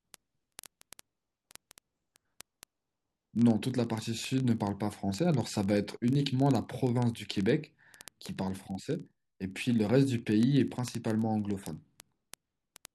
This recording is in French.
Non, toute la partie sud ne parle pas français, alors ça va être uniquement la province du Québec qui parle français, et puis le reste du pays est principalement anglophone.